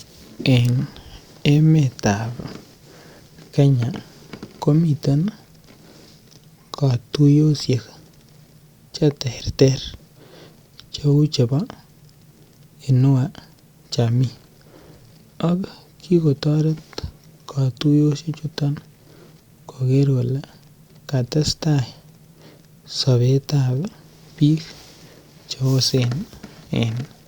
En emetab Kenya komiten katuyosiek cheterter cheu chebo inua jamii ak kikotoret katoyosiechuto koger kole katestai sobetab biik che osen eng